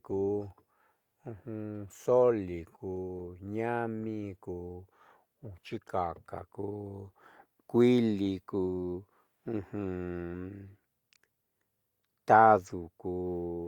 andiivikuzoli kuñaámi ku chikaka ku kuiili ku tadu ku